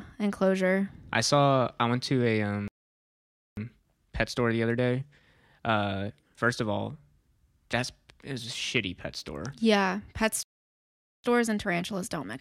enclosure. I saw I went to a um, pet store the other day. Uh, first of all, that's is a shitty pet store. Yeah, pet stores and tarantulas don't mix